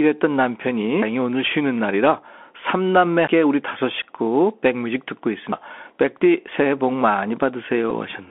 일했던 남편이 다행히 오늘 쉬는 날이라 삼남매 함께 우리 다섯 식구 백뮤직 듣고 있습니다. 백디 새해 복 많이 받으세요 하셨네요.